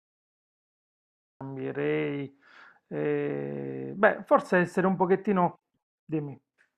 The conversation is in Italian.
cambierei, eh, beh, forse essere un pochettino, dimmi,